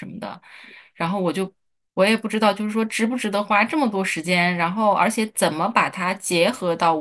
么的。然后我就我也不知道，就是说值不值得花这么多时间，然后而且怎么把它结合到我